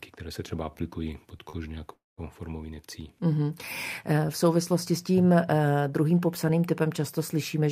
které se třeba aplikují podkožně jako formou injekcí. Mm-hmm. V souvislosti s tím eh, druhým popsaným typem často slyšíme,